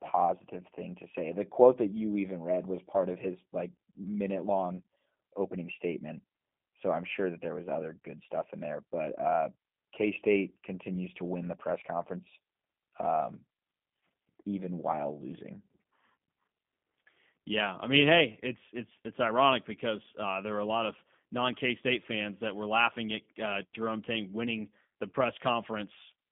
positive thing to say. The quote that you even read was part of his like minute long opening statement. So I'm sure that there was other good stuff in there, but uh, K State continues to win the press conference, um, even while losing. Yeah, I mean, hey, it's it's it's ironic because uh, there were a lot of non K State fans that were laughing at uh, Jerome Tang winning the press conference